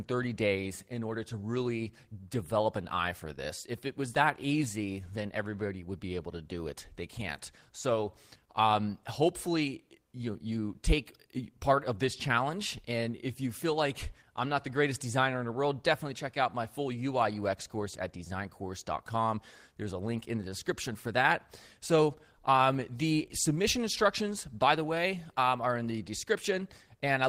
30 days in order to really develop an eye for this. If it was that easy, then everybody would be able to do it. They can't. So um, hopefully you you take part of this challenge and if you feel like I'm not the greatest designer in the world definitely check out my full UI UX course at designcourse.com there's a link in the description for that so um, the submission instructions by the way um, are in the description and I